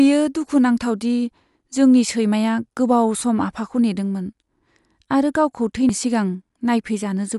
बेयो दुखु नांथाव दि जोंनि सैमाया गोबाव सम आफाखौ नेदोंमोन, आरो गावखौ थेनायनि सिगां नायफैजानो